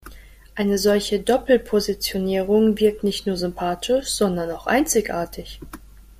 Eine solche Doppel-Positionierung wirkt nicht nur sympathisch, sondern auch einzigartig.